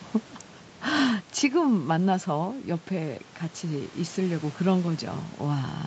지금 만나서 옆에 같이 있으려고 그런 거죠. 와.